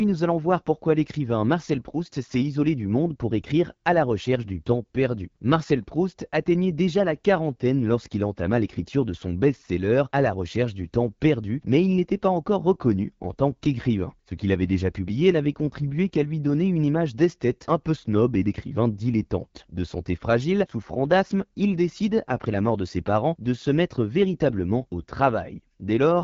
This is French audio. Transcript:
nous allons voir pourquoi l'écrivain Marcel Proust s'est isolé du monde pour écrire à la recherche du temps perdu. Marcel Proust atteignait déjà la quarantaine lorsqu'il entama l'écriture de son best-seller à la recherche du temps perdu, mais il n'était pas encore reconnu en tant qu'écrivain. Ce qu'il avait déjà publié n'avait contribué qu'à lui donner une image d'esthète un peu snob et d'écrivain dilettante. De santé fragile, souffrant d'asthme, il décide, après la mort de ses parents, de se mettre véritablement au travail. Dès lors,